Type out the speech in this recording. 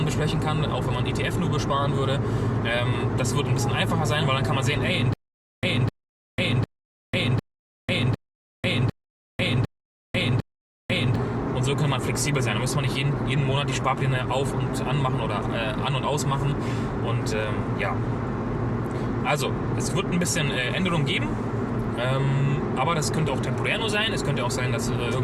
besprechen kann, auch wenn man ETF nur besparen würde. Ähm, das wird ein bisschen einfacher sein, weil dann kann man sehen, ey, in Und so kann man flexibel sein. Da muss man nicht jeden, jeden Monat die Sparpläne auf und anmachen oder äh, an- und ausmachen. Und ähm, ja. Also, es wird ein bisschen äh, Änderungen geben ähm, aber das könnte auch temporär nur sein. Es könnte auch sein, dass äh,